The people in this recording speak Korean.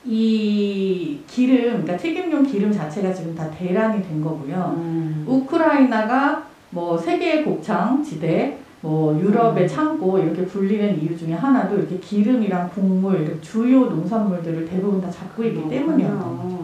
이 기름, 그러니까 튀김용 기름 자체가 지금 다 대란이 된 거고요. 음. 우크라이나가 뭐 세계의 곡창 지대, 뭐 유럽의 음. 창고 이렇게 불리는 이유 중에 하나도 이렇게 기름이랑 국물 이렇게 주요 농산물들을 대부분 다 잡고 그렇군요. 있기 때문이었던 거죠.